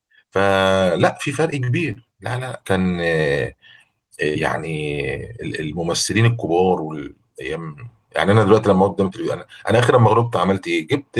فلا في فرق كبير لا لا كان آه، آه، يعني ال- الممثلين الكبار وال... أيام- يعني انا دلوقتي لما أقعد قدام التلفزيون انا انا اخر لما غلبت عملت ايه جبت